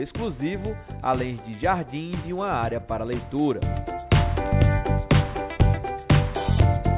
exclusivo, além de jardins e uma área para leitura.